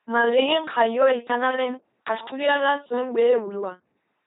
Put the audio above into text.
Madrilen jaioa izan arren, asturiarra zuen bere burua.